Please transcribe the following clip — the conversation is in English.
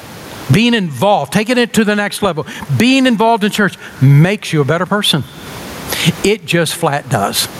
being involved, taking it to the next level, being involved in church makes you a better person. It just flat does.